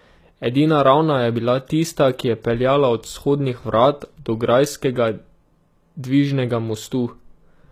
Edina ravna je bila tista, ki je peljala od vzhodnih vrat do grajskega dvižnega mostu.